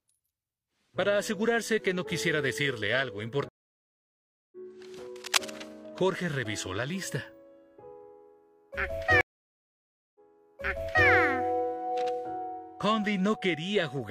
Para asegurarse que no quisiera decirle algo importante, Jorge revisó la lista. Condy no quería